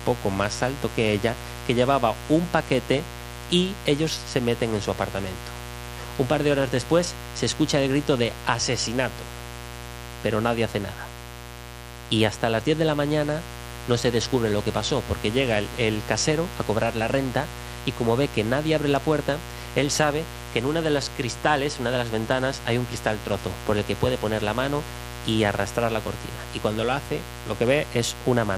poco más alto que ella, que llevaba un paquete y ellos se meten en su apartamento. Un par de horas después se escucha el grito de asesinato, pero nadie hace nada y hasta las 10 de la mañana no se descubre lo que pasó, porque llega el, casero a cobrar la renta y como ve que nadie abre la puerta, él sabe que en una de las cristales, una de las ventanas, hay un cristal trozo por el que puede poner la mano y arrastrar la cortina. Y cuando lo hace, lo que ve es una